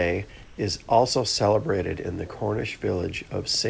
Day is also celebrated in the Cornish village of Saint